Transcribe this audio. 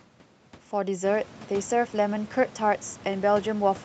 for dessert they serve Lemon Curt Tarts and Belgium